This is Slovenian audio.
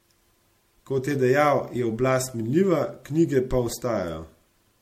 Kot je dejal, je oblast minljiva, knjige pa ostajajo.